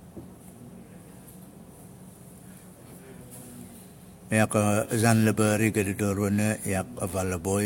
iyaak a zaan laba xari ga dador wana iyaak a vaal a boi